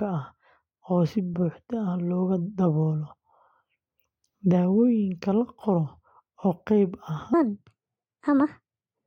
ah oo si buuxda looga daboolo, daawooyinka la qoro oo qayb ahaan ama